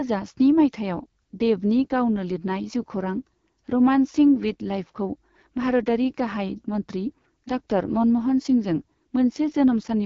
स्नि मायथाइयाव, देबनि गावनो लिरनाय जिउखौरां 'र'मान्सिं विथ लाइफ'खौ भारतारि गाहाय मन्त्रि डा. मनम'हन सिंहजों मोनसे जोनोम साननि